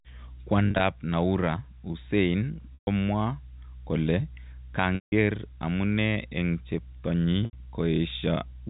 kwandap Noura, Hussein kokamwa kole kanger amune en cheptonyi koesha